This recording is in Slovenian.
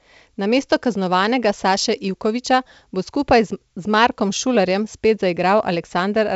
Namesto kaznovanega Saše Ivkovića bo skupaj z Markom Šulerjem spet zaigral Aleksander